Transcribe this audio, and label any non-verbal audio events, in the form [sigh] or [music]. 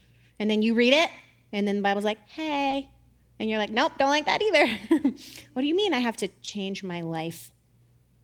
And then you read it, and then the Bible's like, hey. And you're like, nope, don't like that either. [laughs] what do you mean I have to change my life?